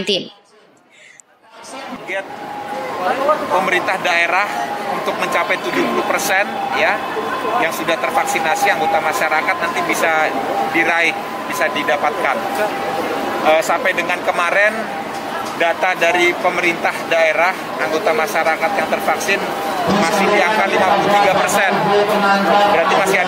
target pemerintah daerah untuk mencapai 70 persen ya yang sudah tervaksinasi anggota masyarakat nanti bisa diraih bisa didapatkan e, sampai dengan kemarin data dari pemerintah daerah anggota masyarakat yang tervaksin masih di angka 53 persen berarti masih